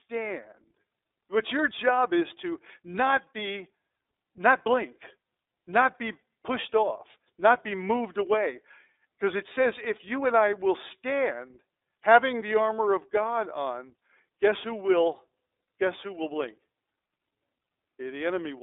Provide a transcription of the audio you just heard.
stand but your job is to not be, not blink, not be pushed off, not be moved away. Because it says, if you and I will stand having the armor of God on, guess who will, guess who will blink? The enemy will